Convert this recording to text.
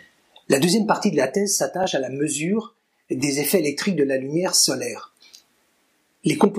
La deuxième partie de la thèse s'attache à la mesure des effets électriques de la lumière solaire. Les composés